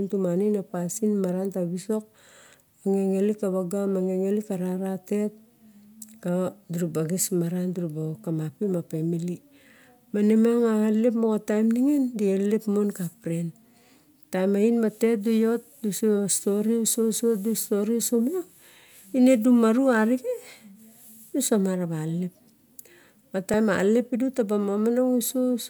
tumangain a ngenge kararei tet, o diraba xis maran dinaba kamapim a family. Maning a telep moa. taim ningin, die mon ka pren. Taem oin ma tet duot, duo stori uso uso, du stori uso miang ere du maru arexe, duso ma rawa lelep. Ma taem alepidu tabu mangnong uso uso,